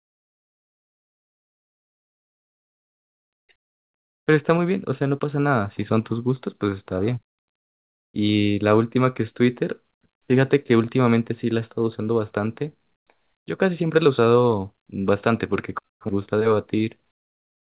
Pero está muy bien, o sea, no pasa nada. Si son tus gustos, pues está bien. Y la última que es Twitter, fíjate que últimamente sí la he estado usando bastante. Yo casi siempre la he usado bastante porque co- me gusta debatir